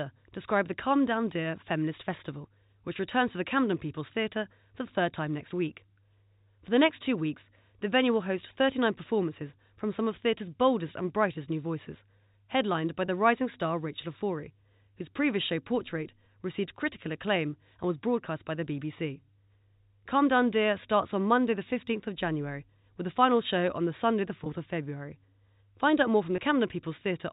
described the Calm Down Dear Feminist Festival, which returns to the Camden People's Theatre for the third time next week. For the next two weeks, the venue will host 39 performances from some of theatre's boldest and brightest new voices, headlined by the rising star Racheal Ofori, whose previous show Portrait received critical acclaim and was broadcast by the BBC. Calm Down Dear starts on Monday the 15th of January, with the final show on the Sunday the 4th of February. Find out more from the Camden People's Theatre